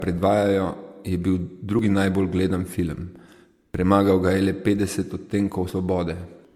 predvajajo, je bil drugi najbolj gledan film, premagal ga je le Petdeset odtenkov svobode.